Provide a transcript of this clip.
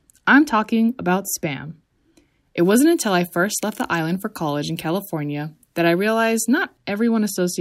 I'm talking about Spam. It wasn't until I first left the island for college in California that I realized not everyone associates